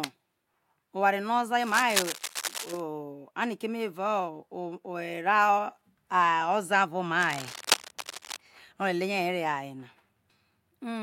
oware no oza oma aye wo ani keme evao oreao oza evao oma aye olelle ye reho aye oware no